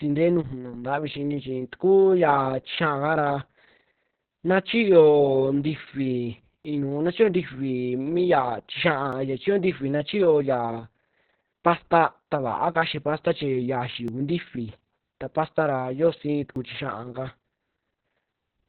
ntee nuju naa ntavii yoo xiini, chi takuu ya tixii'a kara na chiiyo ntifi, i'i nuu na chiiyo ntifi mi yaa tixii'a, yaa chi'iyo ntifi na chiiyo pasta ta va'á kaxii pasta chii yaa yiaayu kuu ntifi, taa pasta ra xio si'ii tuku tixii'a aka,